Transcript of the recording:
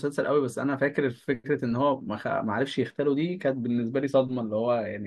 المسلسل قوي بس انا فاكر فكره ان هو ما خ- ما عرفش يغتاله دي كانت بالنسبه لي صدمه اللي هو يعني